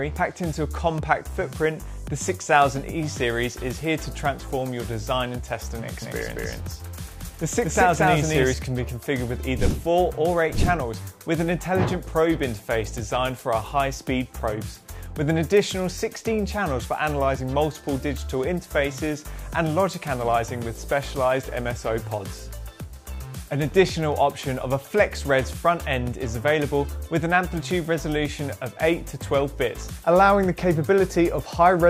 packed into a compact footprint, the 6000E series is here to transform your design and testing experience. The 6000E series can be configured with either 4 or 8 channels with an intelligent probe interface designed for our high-speed probes with an additional 16 channels for analysing multiple digital interfaces and logic analysing with specialised MSO pods. An additional option of a FlexRes front end is available with an amplitude resolution of 8 to 12 bits, allowing the capability of high